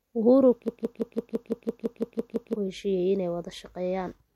Uhuru heshiiyay inay wada shaqeeyaan.